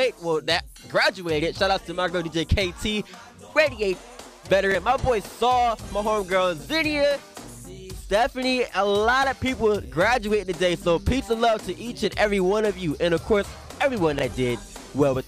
Well, that graduated. Shout outs to my girl DJ KT, Radiate Veteran, my boy Saul, my homegirl Zinia, Stephanie, a lot of people graduating today. So peace and love to each and every one of you. And of course, everyone that did well with